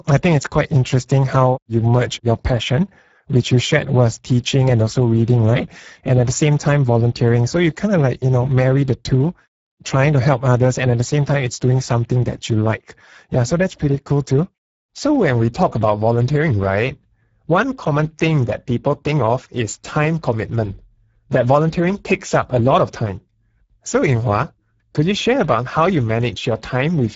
I think it's quite interesting how you merge your passion which you shared was teaching and also reading, right? And at the same time, volunteering. So you kind of like, you know, marry the two, trying to help others. And at the same time, it's doing something that you like. Yeah. So that's pretty cool too. So when we talk about volunteering, right? One common thing that people think of is time commitment, that volunteering takes up a lot of time. So, Inhua, could you share about how you manage your time with